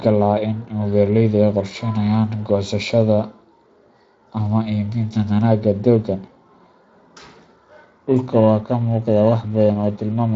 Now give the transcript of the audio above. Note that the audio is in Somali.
ah in beeraleyda ay qorsheynayaan goosashada ama iibinta dalagga dhowaan. Dhulka waxaa ka muuqda wax badan oo tilmaamaya